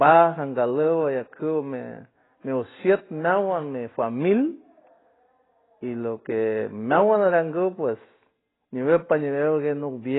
baj angaluj ayacu ume mueshiet meawuan mi famil y loque meawuan arangu pues niopa niliew guieu nilu bien